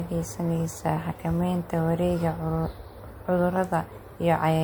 geysaneysaa xakameynta wareegga cudurrada iyo